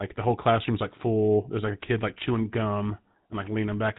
like the whole classroom's like full. There's like a kid like chewing gum like leaning back